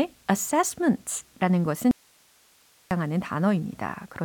assessments라는 것은 해당하는 단어입니다.